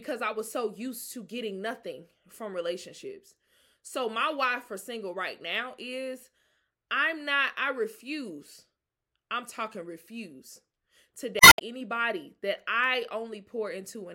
because I was so used to getting nothing from relationships. So, my why for single right now is I'm not, I refuse, I'm talking refuse to date anybody that I only pour into and